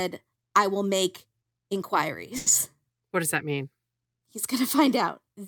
I will make inquiries. What does that mean? He's going to find out.